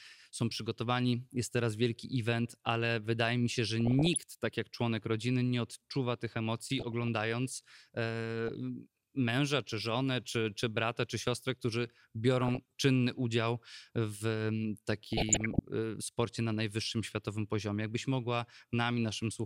są przygotowani, jest teraz wielki event, ale wydaje mi się, że nikt, tak jak członek rodziny, nie odczuwa tych emocji oglądając. E, męża, czy żonę, czy, czy brata, czy siostrę, którzy biorą czynny udział w takim e, sporcie na najwyższym światowym poziomie. Jakbyś mogła nami, naszym